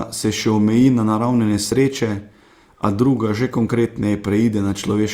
se še omeji na naravne nesreče, a druga že konkretneje preide na človeške